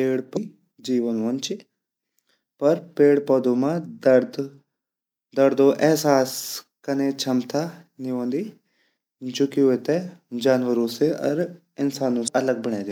पेड जेवण वोंदु ची पर पेड़ पौधों मा दर्दे एहसास काने छमता नि वोन्दि जु की वेते जानवरो से अर इंसानो अलग बड़े